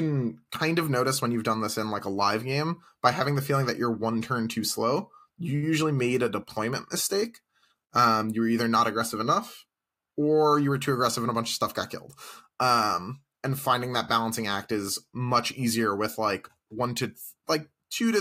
can kind of notice when you've done this in like a live game by having the feeling that you're one turn too slow. You mm-hmm. usually made a deployment mistake. Um, you were either not aggressive enough or you were too aggressive and a bunch of stuff got killed. Um, and finding that balancing act is much easier with like one to th- like two to